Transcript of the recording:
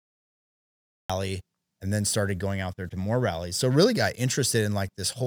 rally, rally, and then started going out there to more rallies. So really got interested in like this whole